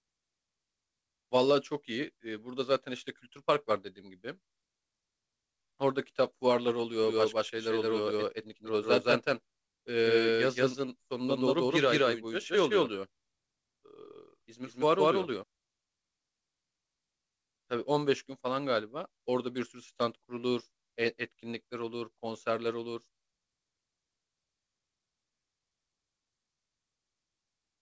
Vallahi çok iyi. Ee, Burada zaten işte kültür park var dediğim gibi. Orada kitap fuarları oluyor, başka şeyler oluyor, etkinlikler oluyor. Zaten e, yazın sonuna doğru bir ay boyunca şey oluyor. İzmir fuarı oluyor. Tabii 15 gün falan galiba. Orada bir sürü stand kurulur, e- etkinlikler olur, konserler olur.